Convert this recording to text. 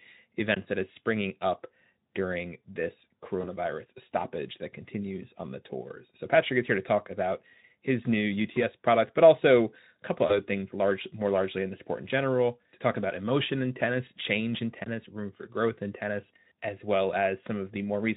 events that is springing up during this coronavirus stoppage that continues on the tours. So, Patrick is here to talk about his new UTS product, but also a couple things large, more largely in the sport in general, to talk about emotion in tennis, change in tennis, room for growth in tennis, as well as some of the more recent